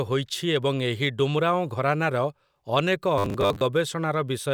ହୋଇଛି ଏବଂ ଏହି ଡୁମରାଁଓ ଘରାନାର ଅନେକ ଅଙ୍ଗ ଗବେଷଣାର